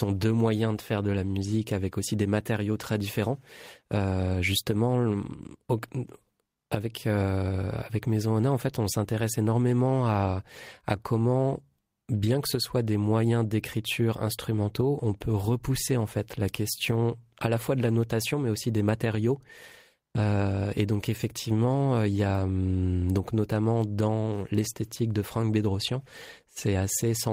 sont deux moyens de faire de la musique avec aussi des matériaux très différents, euh, justement, avec, avec Maison en fait, on s'intéresse énormément à, à comment bien que ce soit des moyens d'écriture instrumentaux, on peut repousser en fait la question à la fois de la notation mais aussi des matériaux. Euh, et donc effectivement, euh, il y a hum, donc notamment dans l'esthétique de Frank Bédrossian, c'est assez